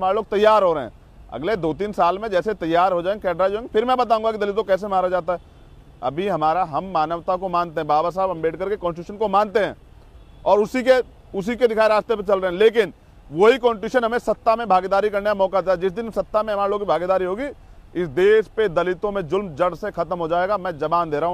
हमारे लोग तैयार हो रहे हैं अगले दो तीन साल में जैसे तैयार हो जाएंगे कैडरा जाएंगे फिर मैं बताऊंगा कि दलितों कैसे मारा जाता है अभी हमारा हम मानवता को मानते हैं बाबा साहब अम्बेडकर के कॉन्स्टिट्यूशन को मानते हैं और उसी के उसी के दिखाए रास्ते पर चल रहे हैं लेकिन वही कॉन्स्टिट्यूशन हमें सत्ता में भागीदारी करने का मौका था जिस दिन सत्ता में हमारे लोगों की भागीदारी होगी इस देश पे दलितों में जुल्म जड़ से खत्म हो जाएगा मैं जबान दे रहा हूँ